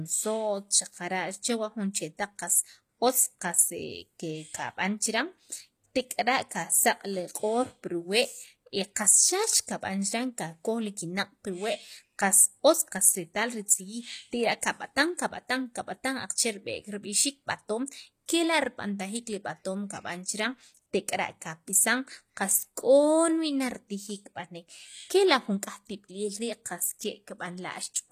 so't xaqara' chewa' jun chetaq qas otz qas e kab'an chiranltek'ara' kaq'ar li qor pirwe' e qas xax kab'an chiran kakoj li kinaq' pirwe' qas retaal li tziyiil tekara' kab'atan kab'atan kab'atan aqache' rib'e' rib'antajiik li b'atoom qab'an chiran tek'ara' qapisan qa k'o na wii' ritijiik kib'aniik kela' jun k'aj tib'iliil rii' qas ke' kib'anla'xek